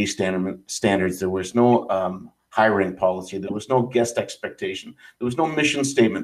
standard, standards. There was no um, hiring policy. There was no guest expectation. There was no mission statement.